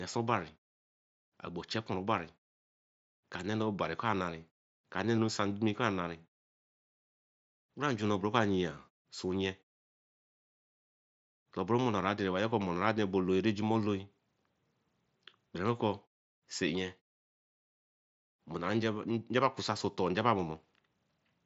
ayanse obari, agbo chepur obari kere anu obari ko ana, ka nenu nsanmi ko anari. Nju ko pu nye njima oloi berakor nye usan soi otornjaba momur